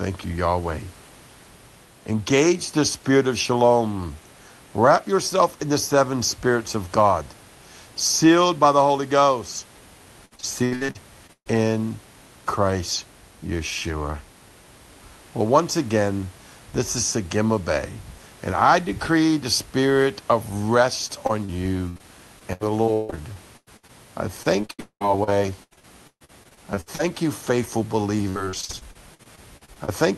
thank you, Yahweh. Engage the spirit of shalom. Wrap yourself in the seven spirits of God, sealed by the Holy Ghost, seated in Christ Yeshua. Well, once again, this is Sagima Bay. And I decree the spirit of rest on you in the Lord. I thank you, Yahweh. I thank you, faithful believers. I thank